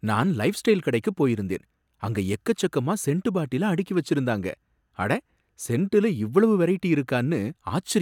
நான் லைஃப்ஸ்டைல் கடைக்கு போயிருந்தேன். அங்க எக்கச்செக்கமா சென்ட் பாட்டில அடுக்கி வச்சிருந்தாங்க. அட! சென்டுல இவ்வளவு வெரைட்டி இருக்கான்னு ஆச்சரியமா